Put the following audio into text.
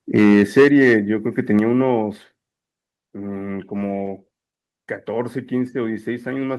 eh, serie, yo creo que tenía unos mm, como 14 15 o 16 años más